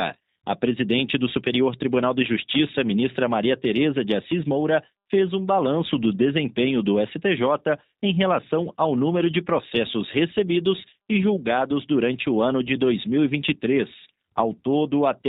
A presidente do Superior Tribunal de Justiça, ministra Maria Tereza de Assis Moura, fez um balanço do desempenho do STJ em relação ao número de processos recebidos e julgados durante o ano de 2023. Ao todo, até